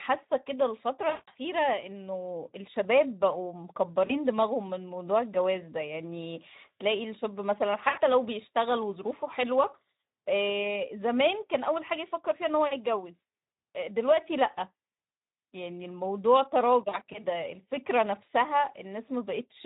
حاسة كده الفترة الأخيرة انه الشباب بقوا مكبرين دماغهم من موضوع الجواز ده يعني تلاقي الشاب مثلا حتى لو بيشتغل وظروفه حلوة آه، زمان كان اول حاجة يفكر فيها ان هو يتجوز آه، دلوقتي لا يعني الموضوع تراجع كده الفكرة نفسها الناس ما بقتش